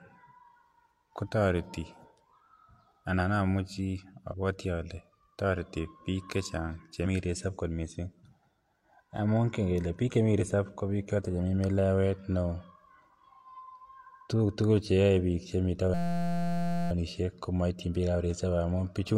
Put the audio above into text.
kotoreti anan amuchi abwati ale toreti biik chechang chemi resop kot missing, amun kingern kele biik chemi resop komii melewet, tuguk tugul cheyoe biik chemi taonishek komoityin biikab resop amun